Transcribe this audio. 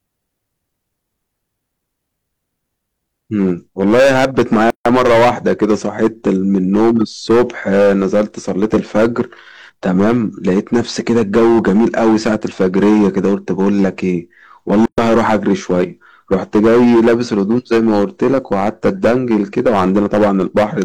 مم. والله هبت معايا مرة واحدة كده صحيت من النوم الصبح آه، نزلت صليت الفجر تمام لقيت نفسي كده الجو جميل قوي ساعة الفجرية كده قلت بقول لك ايه والله هروح اجري شوية رحت جاي لابس الهدوم زي ما قلت لك وقعدت اتدنجل كده وعندنا طبعا البحر